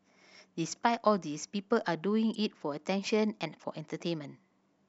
despite all these people are doing it for attention and for entertainment